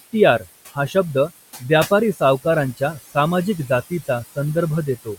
चेट्टियार' हा शब्द व्यापारी सावकारांच्या सामाजिक जातीचा संदर्भ देतो.